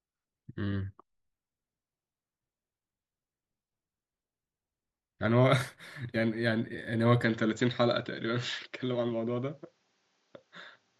أمم يعني هو يعني يعني يعني هو كان 30 حلقة تقريبا بيتكلم عن الموضوع ده